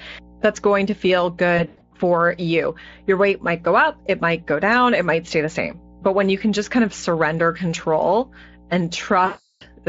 that's going to feel good for you. Your weight might go up, it might go down, it might stay the same. But when you can just kind of surrender control and trust